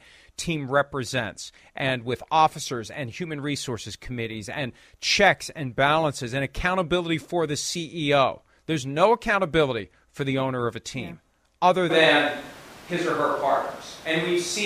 team represents, and with officers and human resources committees and checks and balances and accountability for the CEO. There's no accountability for the owner of a team yeah. other than his or her partners. And we've